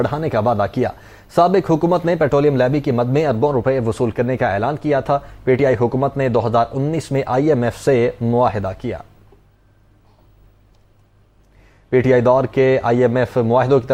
बढ़ाने का वादा किया सबक हुकूमत ने पेट्रोलियम लैबी की मद में अरबों रुपए वसूल करने का ऐलान किया था पीटीआई हुकूमत ने 2019 में आईएमएफ से मुआहदा किया पीटीआई दौर के आईएमएफ माहों की